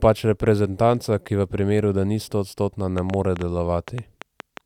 pač reprezentanca, ki v primeru, da ni stoodstotna, ne more delovati.